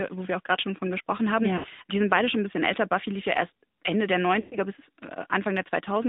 wo wir auch gerade schon von gesprochen haben. Ja. Die sind beide schon ein bisschen älter. Buffy lief ja erst Ende der 90er bis äh, Anfang der 2000er.